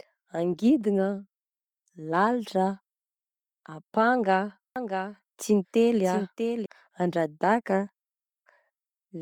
angidigna, lalitra, apanga, tintely ah, andradaka ah,